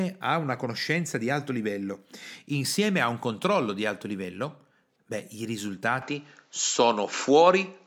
a una conoscenza di alto livello, insieme a un controllo di alto livello, Beh, i risultati sono fuori